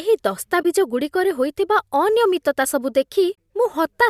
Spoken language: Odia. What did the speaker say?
ଏହି ଦସ୍ତାବିଜଗୁଡ଼ିକରେ ହୋଇଥିବା ଅନିୟମିତତା ସବୁ ଦେଖି ମୁଁ ହତାଶ